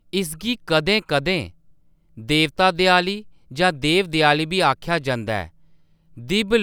इसगी कदें-कदें देवता-देयाली जां देव-देयाली बी आखेआ जंदा ऐ, दिब्ब